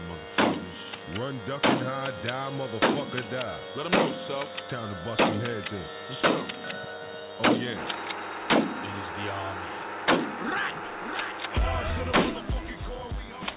motherfuckers. Run, duck, and hide, die, motherfucker, die. Let them know, so. It's time to bust some heads in. Let's go. Oh, yeah. It is the army.